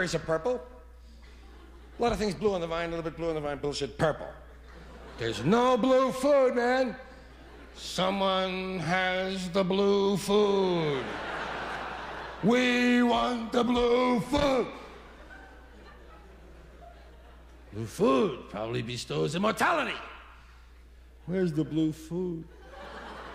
are purple. A lot of things blue on the vine, a little bit blue on the vine, bullshit, purple. There's no blue food, man. Someone has the blue food. We want the blue food. Blue food probably bestows immortality. Where's the blue food?